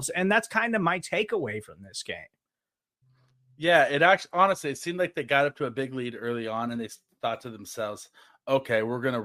and that's kind of my takeaway from this game yeah it actually honestly it seemed like they got up to a big lead early on and they thought to themselves okay we're going to